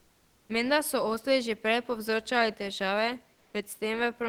Menda so osli že prej povzročali težave, predvsem v